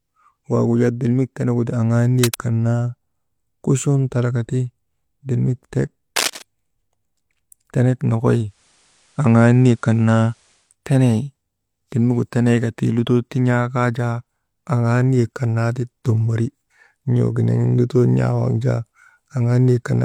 waagu jaa dilmik tenegu ti aŋaa niyek kan naa kuchun talaka ti dilmik tek tenek nokoy aŋaa niyek kan naa teney dilmigu teneyka tii lutoo ti tin̰aa kaa jaa aŋaa niyek kan naa ti tommori n̰uginiŋ lutoo n̰aa waŋ jaa aŋaa niyek kan